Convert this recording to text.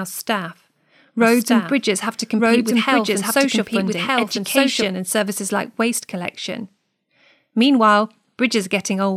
staff. Roads and bridges have to compete with health and social funding, education, and services like waste collection. Meanwhile, Bridges are getting